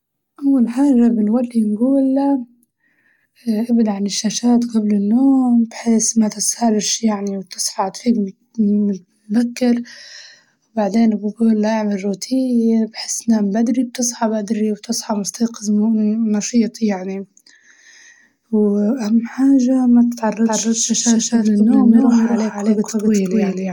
أول حاجة بنولي نقوله ابعد عن الشاشات قبل النوم بحيس ما تسهرش يعني وتصحى تفيق مت- متبكر، وبعدين بنقوله اعمل روتين بحيس نام بدري بتصحى بدري وتصحى مستيقظ من م- نشيط يعني، وأهم حاجة ما تتعرضش للشاشات قبل النوم يروح عليك وقت طويل يعني.